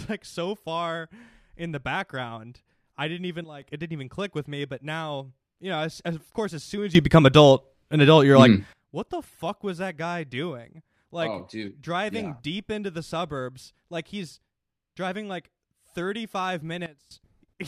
like so far in the background. I didn't even like it didn't even click with me. But now, you know, as, as, of course, as soon as you become adult, an adult, you're like, mm-hmm. what the fuck was that guy doing? Like oh, driving yeah. deep into the suburbs, like he's driving like 35 minutes